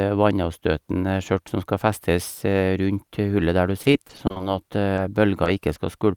vannavstøtende skjørt som skal festes rundt hullet der du sitter sånn at bølger ikke skal skvulpe